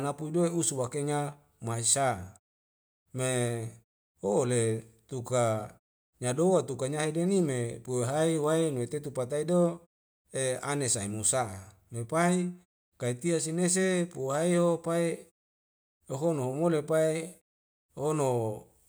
na apue duwe usu wakenya mai'sa me hole tuka nyadoa tuka nyahede ni me pue hae wae nuwetetu patai do e anes aimusa'a me pai kaitia sinese puwayo pai hohono humule pai hono